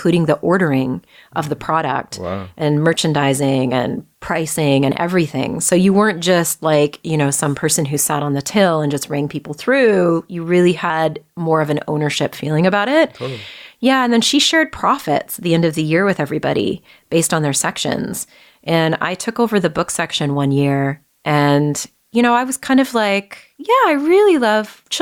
including the ordering of the product wow. and merchandising and pricing and everything. So you weren't just like, you know, some person who sat on the till and just rang people through. You really had more of an ownership feeling about it. Totally. Yeah. And then she shared profits at the end of the year with everybody based on their sections. And I took over the book section one year and you know, I was kind of like, yeah, I really love